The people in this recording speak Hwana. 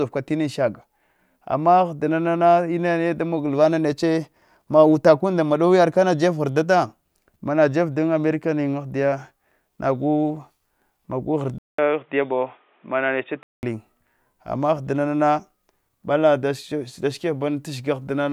dzouka kdi tinana shaga anna ahdina nana inana domogl vana neche ina utakanda madowi yad kana jef da ghrdata mana jefdan american ahdiya magh ghrdata ahdiyabo maneche ama ahdina na mbala dash dash dashikef dashikef shikefet ahdina